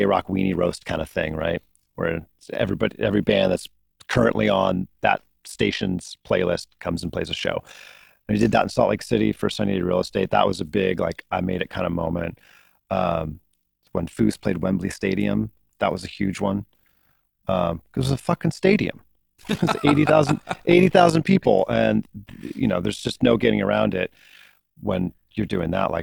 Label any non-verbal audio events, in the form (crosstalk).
KROQ Weenie Roast kind of thing, right? Where everybody, every band that's currently on that station's playlist comes and plays a show. And he did that in Salt Lake City for Sunny Day Real Estate. That was a big, like, I made it kind of moment. Um, when Foos played Wembley Stadium, that was a huge one. Um, it was a fucking stadium. (laughs) it's 80,000 80, people. And, you know, there's just no getting around it when you're doing that. Like,